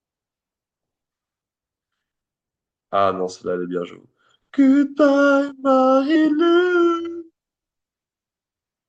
Ah non, celle-là, elle est bien, j'avoue. Goodbye, Marie-Lou.